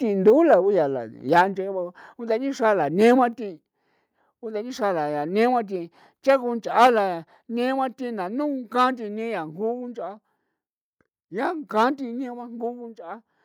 thindoo la uyaala yaa nyee ba undanixra lanee ba ti cha kunch'aa la negua ti nano nkua nyeñea kunch'aa yanka tina bankjo bayaa ni ko kunch'aa